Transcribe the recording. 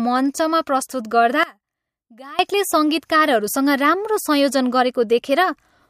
मञ्चमा प्रस्तुत गर्दा गायकले सङ्गीतकारहरूसँग राम्रो संयोजन गरेको देखेर